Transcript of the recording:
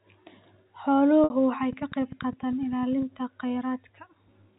Xooluhu waxay ka qaybqaataan ilaalinta kheyraadka.